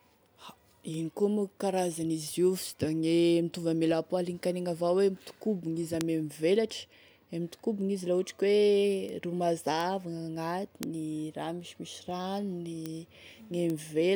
Ah ino koa moa e karazany io aby, fa sy da gne mitovy ame lapoaly igny avao e mitokobogny izy ame mivelatry, e mitokobogny izy la ohatry ka hoe ro mazava gnagnatiny, raha misimisy ranony gne mivelatry